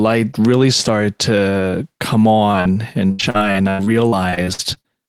light really started to come on and shine, I realized